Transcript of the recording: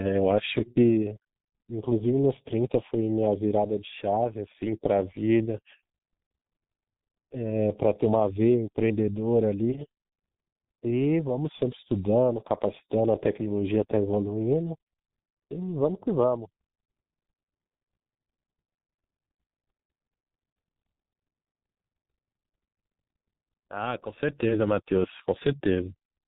eu acho que inclusive, nos 30 foi minha virada de chave, assim, para a vida, é, para ter uma veia empreendedora ali. E vamos sempre estudando, capacitando, a tecnologia está evoluindo. E vamos que vamos. Ah, com certeza, Matheus, com certeza.